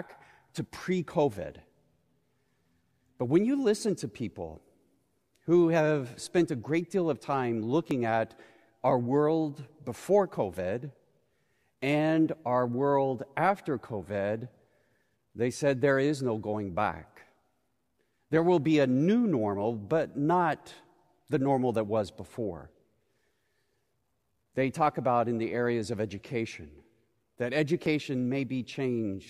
to pre COVID. But when you listen to people who have spent a great deal of time looking at our world before COVID and our world after COVID, they said there is no going back. There will be a new normal, but not the normal that was before. They talk about in the areas of education that education may be changed